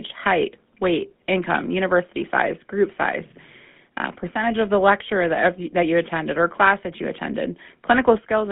height, weight, income, university size, group size, uh, percentage of the lecture that, that you attended or class that you attended, clinical skills